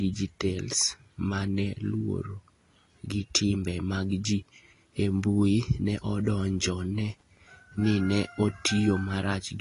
Digitales, ma ne luwore gi timbe mag ji e mbui, ne odonjne ni ne otiyo marach